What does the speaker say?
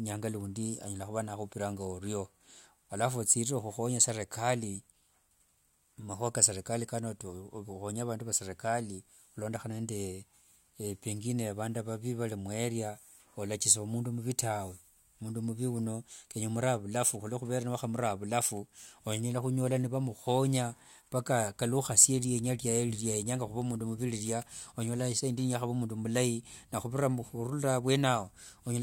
nyanga lundi anyala khuva nakhupiranga oryo, alafu othirire khukhonya serikali makhuwa kaserikali kano okhonye vandu va serikali, khulondokhana nde pengine vandu vavi vari muyerea, olakisa mundu muvi tawe, mundu muvi uno kenya omure avulafu khuluokhuvera niwakhamura avulafu, walanyola khunyola nivamukhonya, paka akalukhasie rienya riaye riayenyanga khuva mundu muviri riria, onyola isa indi niyakhava mundu mulai, nakhuvera mbu khururira avuene ao, anyala